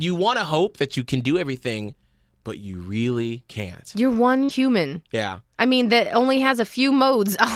you want to hope that you can do everything, but you really can't. You're one human. Yeah. I mean, that only has a few modes all